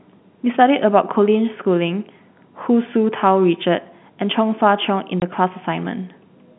we studied about Colin Schooling Hu Tsu Tau Richard and Chong Fah Cheong in the class assignment